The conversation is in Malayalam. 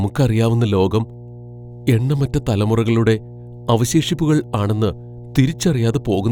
നമുക്കറിയാവുന്ന ലോകം എണ്ണമറ്റ തലമുറകളുടെ അവശേഷിപ്പുകൾ ആണെന്ന് തിരിച്ചറിയാതെ പോകുന്നല്ലോ!